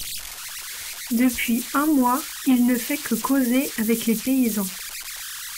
Depuis un mois il ne fait que causer avec les paysans…